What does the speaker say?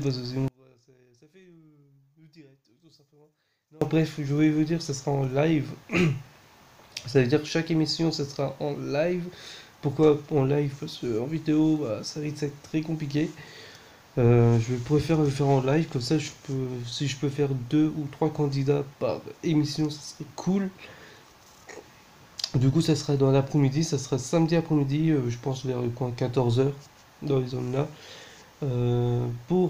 parce que sinon, ça, fait euh, le direct, tout simplement. Non, bref, je vais vous dire, ça sera en live. ça veut dire que chaque émission, ce sera en live. Pourquoi en live Parce qu'en vidéo, bah, ça risque d'être très compliqué. Euh, je préfère le faire en live, comme ça, je peux, si je peux faire deux ou trois candidats par émission, ce serait cool. Du coup, ça sera dans l'après-midi, ça sera samedi après-midi, euh, je pense vers le coin 14h, dans les zones là, euh, pour